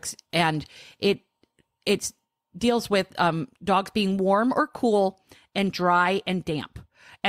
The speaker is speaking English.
and it it deals with um, dogs being warm or cool and dry and damp.